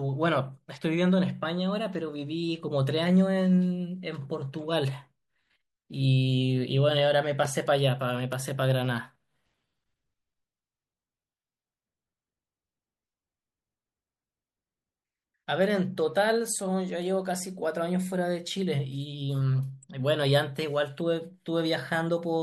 Bueno, estoy viviendo en España ahora, pero viví como tres años en, en Portugal. Y, y bueno, y ahora me pasé para allá, pa- me pasé para Granada. A ver, en total son, yo llevo casi cuatro años fuera de Chile. Y, mm, y bueno, y antes igual estuve, estuve viajando